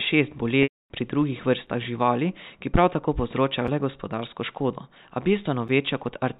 šest bolezni pri drugih vrstah živali, ki prav tako povzročajo le gospodarsko škodo, a bistveno večjo kot